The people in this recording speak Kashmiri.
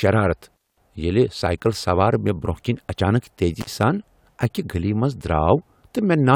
شرارت ییلِہ سائیکل سوار مےٚ برونٛہہ کِنۍ اچانکھ تیزی سان اکِہ گلی منز درٛاو تہٕ مےٚ